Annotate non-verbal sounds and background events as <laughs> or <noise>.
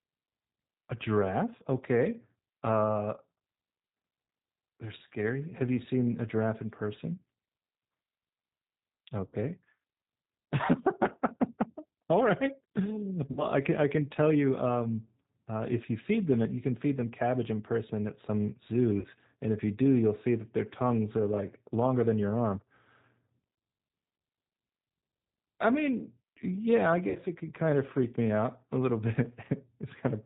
A giraffe. Okay. Uh. They're scary. Have you seen a giraffe in person? Okay. <laughs> All right. Well, I can I can tell you um uh, if you feed them, you can feed them cabbage in person at some zoos, and if you do, you'll see that their tongues are like longer than your arm. I mean, yeah, I guess it could kind of freak me out a little bit. <laughs> It's kind of